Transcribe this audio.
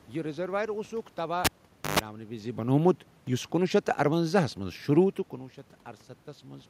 یہِ ریزرویر اوسُکھ توا بناونہٕ وِزِ بنوومت، یُس کنوُہ شیٚتھ تہٕ ارونزاہس منٛز شروٗع تہٕ کنوُہ شیٚتھ تہٕ ارستتھس منٛز